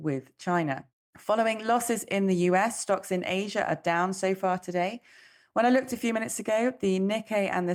with China. Following losses in the US, stocks in Asia are down so far today. When I looked a few minutes ago, the Nikkei and the